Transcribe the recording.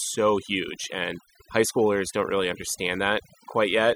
so huge and high schoolers don't really understand that quite yet.